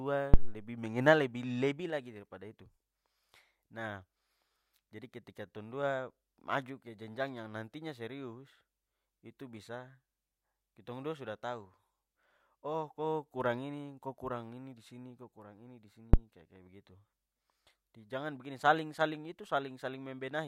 dua, lebih mengenal, lebih-lebih lagi dari pada itu. Nah, jadi ketika tong dua maju ke jenjang yang nantinya serius, itu bisa ketong dua sudah tau, oh ko kurang ini, ko kurang ini disini, ko kurang ini disini, kaya-kaya begitu, saling-saling itu, saling-saling membenahi,